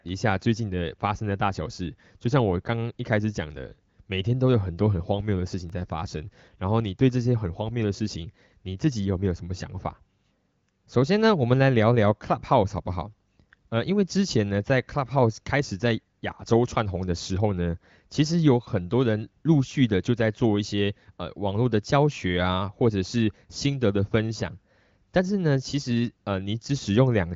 一下最近的发生的大小事。就像我刚刚一开始讲的，每天都有很多很荒谬的事情在发生。然后你对这些很荒谬的事情，你自己有没有什么想法？首先呢，我们来聊聊 Clubhouse 好不好？呃，因为之前呢，在 Clubhouse 开始在亚洲窜红的时候呢，其实有很多人陆续的就在做一些呃网络的教学啊，或者是心得的分享。但是呢，其实呃，你只使用两